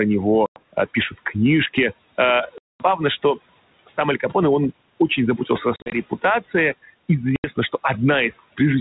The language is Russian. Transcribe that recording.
него э, пишут книжки. Забавно, что сам Эль Капоне, он очень заботился о своей репутации. Известно, что одна из